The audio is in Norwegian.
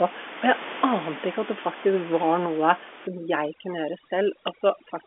på, og jeg ante ikke at det faktisk var noe som jeg kunne gjøre selv. Altså